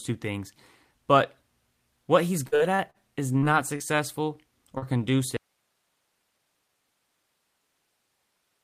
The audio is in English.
two things. But what he's good at is not successful or conducive